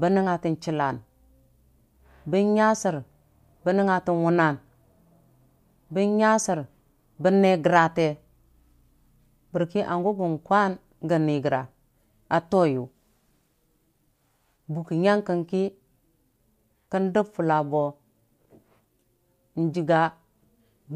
sor bon nongnga ton wʊnong bən nya sor n'neegərate boka nonga gon kwan kon niigora a toyʊ buka nyang koki kon dom fulla bo n'jiiga